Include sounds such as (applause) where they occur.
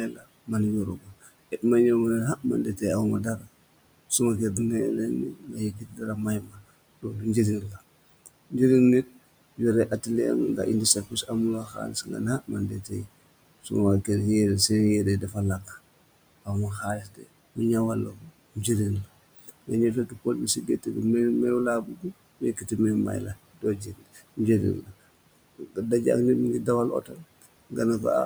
la, man yoruma, et ma ñëw ne la ah man de tey awuma dara, suma kër (unintelligible) nga yëkkati dara may ma loolu njëriñ la. Njëriñ nit yore atelier(am) nga indi sa piis amuloo xaalis, nga ne ah man de tey suma waa kër yee seen yére dafa lakk awma xaalis de mu ñawal la ko njëriñ la, nga ñëw fekk pël bi si gétt gi meew meew laa bugg mu yëkkati meew may la doo jënd, njëriñ la, nga daje ak nit muy dawal oto nga ne ko ah